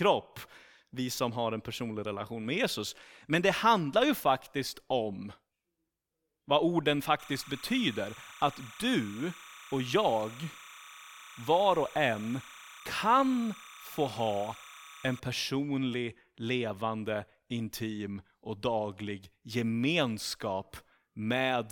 kropp, vi som har en personlig relation med Jesus. Men det handlar ju faktiskt om vad orden faktiskt betyder. Att du och jag, var och en, kan få ha en personlig, levande, intim och daglig gemenskap med